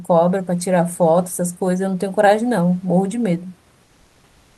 cobra para tirar foto, essas coisas. Eu não tenho coragem, não. Morro de medo.